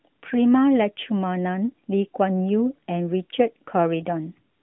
Prema Letchumanan Lee Kuan Yew and Richard Corridon